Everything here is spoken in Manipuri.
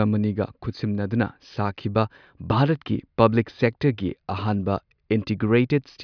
ꯖꯔꯃꯅꯤꯒ ꯈꯨꯠꯁꯝꯅꯗꯨꯅ ꯁꯥꯈꯤꯕ ꯚꯥꯔꯠꯀꯤ ꯄꯕ꯭ꯂꯤꯛ ꯁꯦꯛꯇꯔꯒꯤ ꯑꯍꯥꯟꯕ ꯏꯟꯇꯤꯒ꯭ꯔꯦꯇꯦꯗ